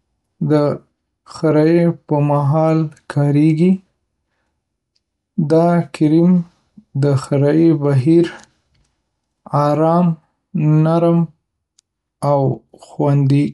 د خریی پر مهال کارېږي. دا کریم د خریی بهیر آرام، نرم، او خوندي